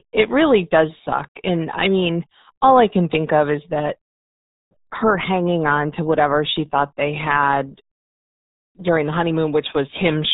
it really does suck and i mean all i can think of is that her hanging on to whatever she thought they had during the honeymoon which was him